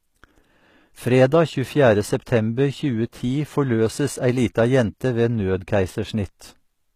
Fredag 24. september 2010 forløses ei lita jente ved nødkeisersnitt.